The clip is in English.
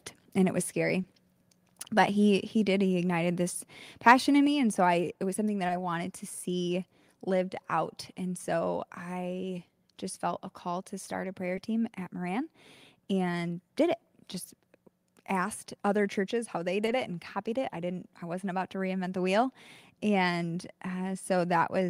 and it was scary. But he he did he ignited this passion in me and so I it was something that I wanted to see lived out. And so I just felt a call to start a prayer team at Moran and did it. Just asked other churches how they did it and copied it. I didn't, I wasn't about to reinvent the wheel. And uh, so that was